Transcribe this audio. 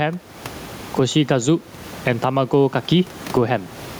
Gohan Kushikatsu and Tamago Kake Gohan